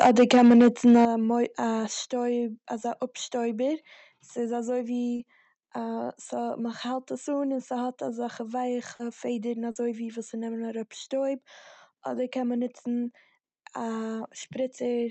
אדער קען מען נוצן א מו- א שטויב- אזא אפשטויבער - ס'איז אזויווי א- ס'מיך- האלט עס אן און ס'האט אזעלכע ווייעכע פעדערן אזויווי וואס ס'נעמען אראפ שטויב, אדער קען מען נוצן א שפריצער